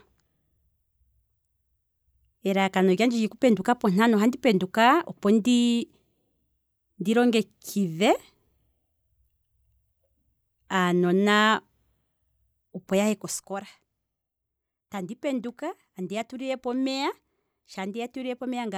elalakano lyandje lyoku penduka pontano opo ndi longekidhe aanona opo ya he kosikola, tandi penduka, andiya tu lilepo omeya, sha ndeya tuli lepo omeya